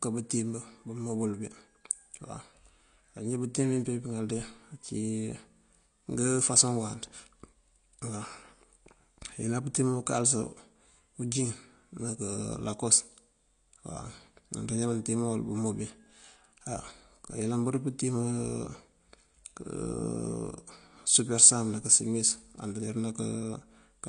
bëtíim bamobël bí waw. Á njí bëtíim njí bí ŋal de ací ngëfasoŋ ngëwáanţ, mëyëlan pëtíima unkalësa unjin ná kalakosët umënţun manjá tíima wël umobin. Á mayëlan bëţ pëtíima kësupersand ná kasimis kandëri